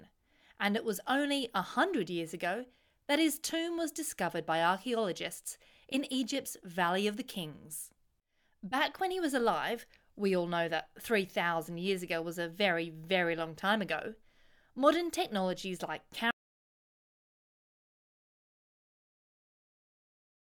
and it was only 100 years ago that his tomb was discovered by archaeologists in Egypt's Valley of the Kings. Back when he was alive, we all know that 3,000 years ago was a very, very long time ago, modern technologies like cameras knew